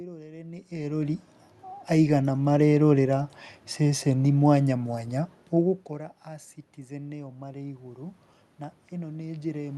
wĩrorere nĩ erori aigana marerorera ceceni mwanya mwanya, ũgũkora a Citizen nĩo marĩ igũrũ na ĩno nĩ njĩra